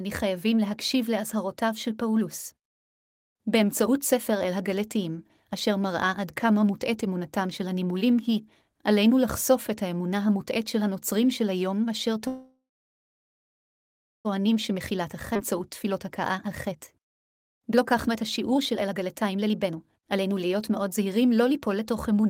ואני חייבים להקשיב לאזהרותיו של פאולוס. באמצעות ספר אל הגלתיים, אשר מראה עד כמה מוטעית אמונתם של הנימולים היא, עלינו לחשוף את האמונה המוטעית של הנוצרים של היום, אשר טוענים שמחילת החטא באמצעות תפילות הכאה על חטא. לוקחנו לא את השיעור של אל הגלתיים לליבנו, עלינו להיות מאוד זהירים לא ליפול לתוך אמונה